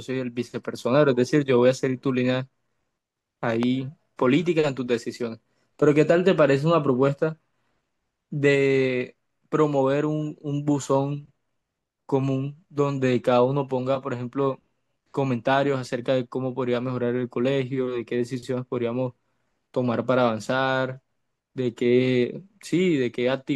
soy el vicepersonero, es decir, yo voy a seguir tu línea ahí política en tus decisiones. Pero ¿qué tal te parece una propuesta de promover un, un buzón común donde cada uno ponga, por ejemplo, comentarios acerca de cómo podría mejorar el colegio, de qué decisiones podríamos tomar para avanzar, de qué, sí, de qué